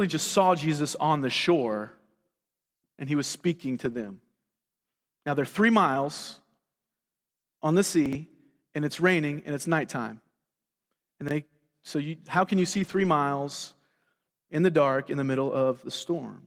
just saw Jesus on the shore, and he was speaking to them. Now they're three miles on the sea, and it's raining, and it's nighttime. And they, so you, how can you see three miles in the dark in the middle of the storm?